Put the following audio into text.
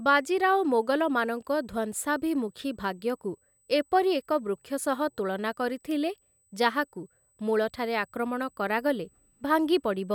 ବାଜି ରାଓ ମୋଗଲମାନଙ୍କ ଧ୍ୱଂସାଭିମୁଖୀ ଭାଗ୍ୟକୁ ଏପରି ଏକ ବୃକ୍ଷ ସହ ତୁଳନା କରିଥିଲେ ଯାହାକୁ ମୂଳଠାରେ ଆକ୍ରମଣ କରାଗଲେ ଭାଙ୍ଗି ପଡ଼ିବ ।